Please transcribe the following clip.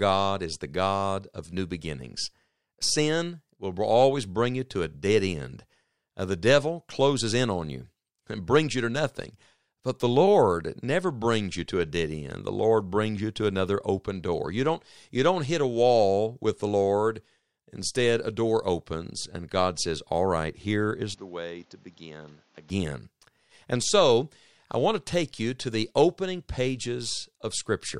God is the God of new beginnings. Sin will always bring you to a dead end. Uh, the devil closes in on you and brings you to nothing. But the Lord never brings you to a dead end. The Lord brings you to another open door. You don't, you don't hit a wall with the Lord. Instead, a door opens, and God says, All right, here is the way to begin again. And so, I want to take you to the opening pages of Scripture,